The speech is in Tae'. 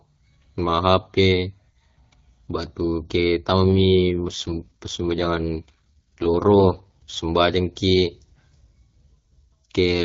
ma hp bantu ke tau mi massumbajang loro. Sumbajangki. Ke